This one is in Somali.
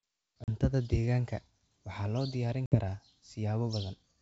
Cuntada deegaanka waxaa loo diyaarin karaa siyaabo badan.